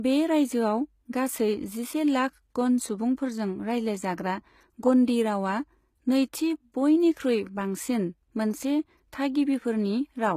बे रायजोआव गासै जिसे लाख ग'न्ड सुबुंफोरजों रायज्लायजाग्रा ग'न्डी रावआ नैथि बयनिख्रुइ बांसिन मोनसे थागिबिफोरनि राव।